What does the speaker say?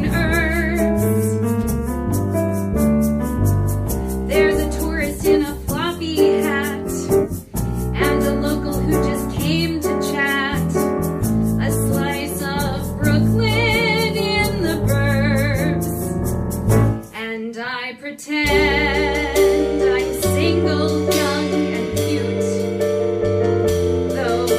herbs. There's a tourist in a floppy hat and a local who just came to chat. A slice of Brooklyn in the burbs. And I pretend